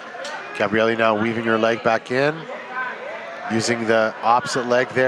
Gabrielle now weaving her leg back in, using the opposite leg there